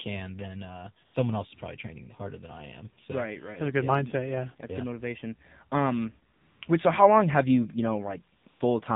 can, then uh, someone else is probably training harder than I am. So right, right. That's a good yeah. mindset. Yeah, that's yeah. good motivation. Um, wait, so how long have you you know like full